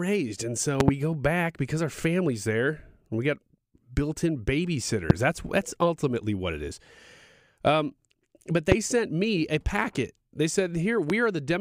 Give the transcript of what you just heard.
raised, and so we go back because our family's there. And we got built-in babysitters. That's that's ultimately what it is. Um, but they sent me a packet they said here, we are the